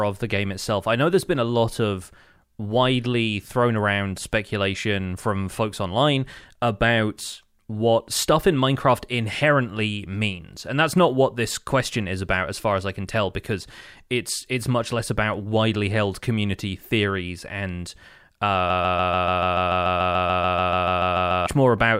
of the game itself, I know there's been a lot of widely thrown around speculation from folks online about what stuff in Minecraft inherently means. And that's not what this question is about as far as I can tell because it's it's much less about widely held community theories and uh much more about